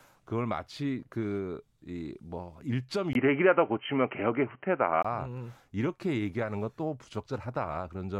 그걸 마치 그 이뭐 1.1핵이라도 고치면 개혁의 후퇴다 음. 이렇게 얘기하는 건 또 부적절하다 그런